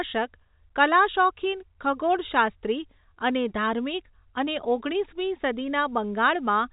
પ્રકાશક, કલાશોખીન ખગોળશાસ્ત્રી અને ધાર્મિક અને ઓગણીસમી સદીના બંગાળમાં